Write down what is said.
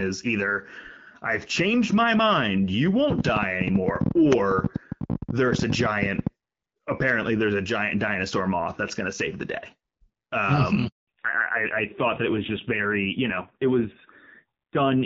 is either I've changed my mind, you won't die anymore, or there's a giant apparently there's a giant dinosaur moth that's going to save the day. Um, I, I, I thought that it was just very, you know, it was done